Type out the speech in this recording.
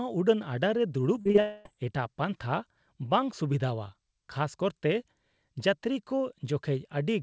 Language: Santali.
ᱩᱰᱟᱹᱱ ᱟᱰᱟ ᱨᱮ ᱫᱩᱲᱩᱵ ᱨᱮᱭᱟᱜ ᱮᱴᱟᱜ ᱯᱟᱱᱛᱷᱟ ᱵᱟᱝ ᱥᱩᱵᱤᱫᱷᱟᱣᱟ, ᱠᱷᱟᱥ ᱠᱟᱨᱛᱮ ᱡᱟᱛᱛᱨᱤ ᱠᱚ ᱡᱚᱠᱷᱮᱡ ᱟᱹᱰᱤ